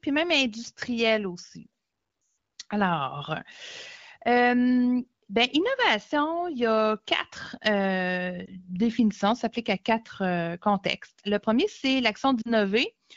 puis même industrielle aussi. Alors, euh, ben, innovation, il y a quatre euh, définitions, s'applique à quatre euh, contextes. Le premier, c'est l'action d'innover,